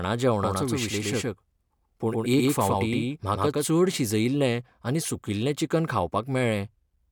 जेवणाचो विश्लेशक, पूण एक फावटीं म्हाका चड शिजयिल्लें आनी सुकिल्लें चिकन खावपाक मेळ्ळें,